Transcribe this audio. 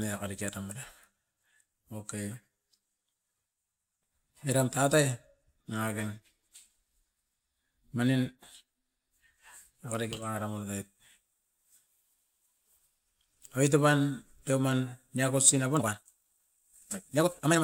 ne oko diki eram mara. Oke, eram tatai nanga kain manin aka dake paramurdet, oit o pan deu man niako sinapan okat. Niakot amain ama